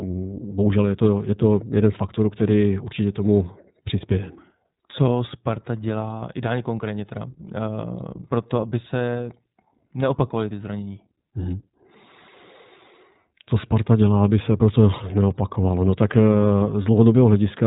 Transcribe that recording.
mm, bohužel je to, je to jeden z faktorů, který určitě tomu přispěje. Co Sparta dělá, ideálně konkrétně teda, uh, proto, aby se neopakovaly ty zranění? Mm-hmm co Sparta dělá, aby se proto neopakovalo. No tak eh, z dlouhodobého hlediska